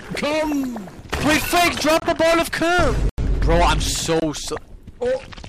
come. Wait, Frank, drop a ball of cum. Bro, I'm so so. Oh.